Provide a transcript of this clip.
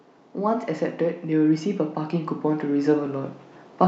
once accepted they'll receive A parking coupon to reserve A lot parking